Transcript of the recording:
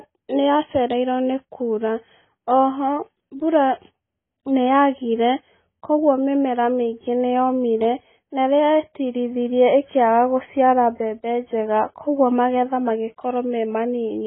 nīyacereirwo nī kuura. Oho mbura nīyagire kūoguo mīmera mīingi nīyomire na īrīa yetirithirie īkīaga gūciara mbembe njega. Kwogua magetha magīkorwo me manini